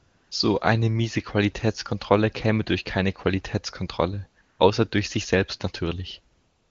So eine miese Qualitätskontrolle käme durch keine Qualitätskontrolle, außer durch sich selbst natürlich.